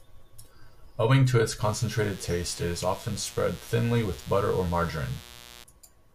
Owing to its concentrated taste it is often spread thinly with butter or margarine.